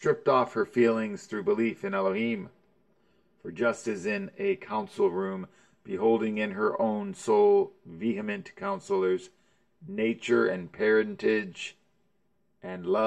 stripped off her feelings through belief in Elohim. For just as in a council room, beholding in her own soul vehement counselors, nature and parentage, and love